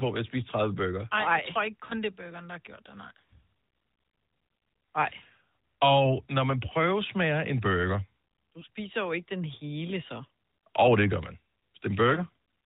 på ved at spise 30 burger. Nej, jeg tror ikke kun det er burgeren, der har gjort det, nej. Nej. Og når man prøver smage en burger... Du spiser jo ikke den hele, så. Og det gør man. Hvis det er en burger...